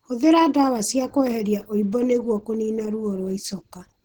Hũthĩra ndawa cia kweheria ũimbo nĩguo kũnina ruo rwa icoka